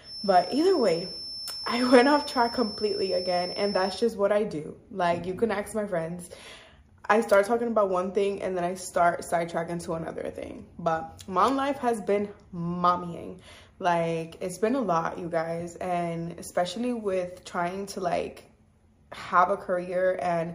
But either way, I went off track completely again, and that's just what I do. Like, you can ask my friends. I start talking about one thing and then I start sidetracking to another thing. But mom life has been mommying. Like, it's been a lot, you guys, and especially with trying to like have a career and